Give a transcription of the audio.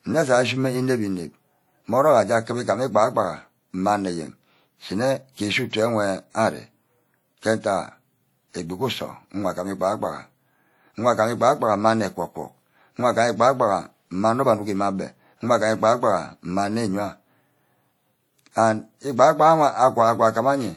nne je ashime ínep-ínep mmorock gor aje kuba îgama ígbaha-bagha mme onor eyen ishine ke ushi utu wey arear ke ntaigha egbi ku usor nga-gume igbaha-bagha. nga-gume. igbagha-bagha mme ane egwork-gwork. nga-guma. igbagha-bagha mme onor wor anuck mme abbe. nga-gume igbagha-igbaha mme ane yoha. and igbag-bagha agum. agum eyeah